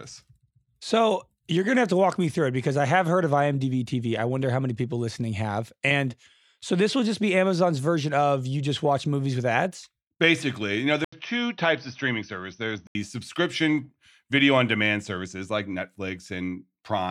So you're going to have to walk me through it because I have heard of IMDb TV. I wonder how many people listening have. And so this will just be Amazon's version of you just watch movies with ads? Basically, you know, there's two types of streaming service. There's the subscription video on demand services like Netflix and